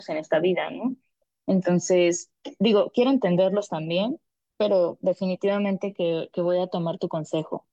en esta vida, ¿no? Entonces, digo, quiero entenderlos también, pero definitivamente que, que voy a tomar tu consejo.